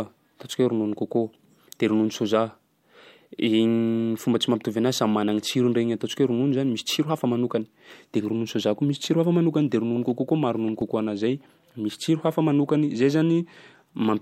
ataontsika hoe ronono coco de ronono soja, ign- fomba tsy mampitovy anazy samy mana gny tsirony regny ataontsika hoe ronono zany misy tsiro hafa manokany de ronono soja koa misy tsiro hafa manokany; de ronono coco koa, maha ronono coco anazy zay misy tsiro hafa manokany. Zay zany